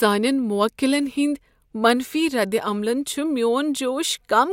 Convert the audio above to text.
سانین موکلن ہٕندۍ منفی ردعملن چھ میون جوش کم